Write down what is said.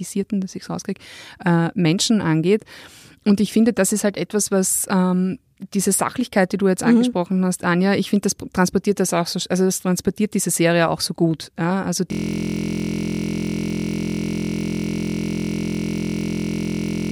dass ich es rauskriege, äh, Menschen angeht. Und ich finde, das ist halt etwas, was ähm, diese Sachlichkeit, die du jetzt mhm. angesprochen mhm. hast, Anja, ich finde, das transportiert das auch so, also das transportiert diese Serie auch so gut. Ja? Also